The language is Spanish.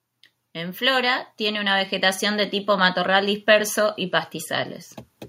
En flora tiene una vegetación de tipo matorral disperso y pastizales.